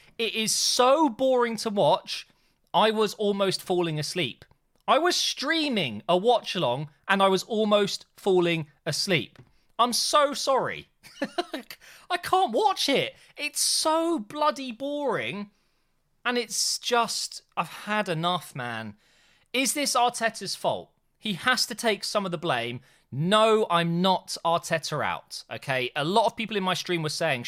It is so boring to watch. I was almost falling asleep. I was streaming a watch along, and I was almost falling asleep. I'm so sorry. I can't watch it. It's so bloody boring. And it's just, I've had enough, man. Is this Arteta's fault? He has to take some of the blame. No, I'm not Arteta out. Okay. A lot of people in my stream were saying,